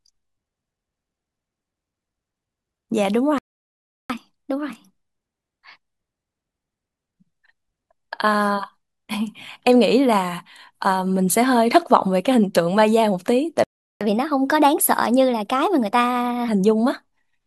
Dạ đúng rồi. Đúng rồi. À, em nghĩ là à, mình sẽ hơi thất vọng về cái hình tượng ma da một tí tại vì nó không có đáng sợ như là cái mà người ta hình dung á